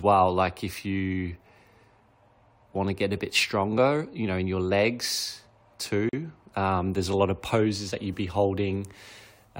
well. Like if you want to get a bit stronger, you know, in your legs too. Um, there's a lot of poses that you'd be holding.